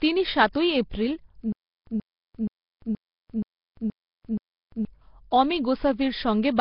তিনি সাতই এপ্রিল অমি গোসাভির সঙ্গে